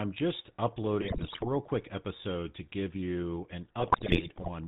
I'm just uploading this real quick episode to give you an update on